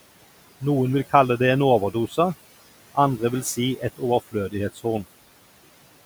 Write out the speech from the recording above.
Noen vil kalle det en overdose, andre vil si et overflødighetshorn